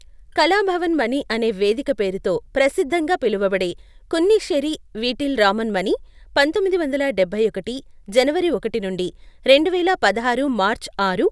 కళాభవన్ మణి అనే వేదిక పేరుతో ప్రసిద్ధంగా పిలవబడే కున్నిశ్శేరి వీటిల్ రామన్ మని, పంతొమ్మిది వందల డబ్బై ఒకటి జనవరి ఒకటి నుండి రెండువేల పదహారు మార్చ్ ఆరు,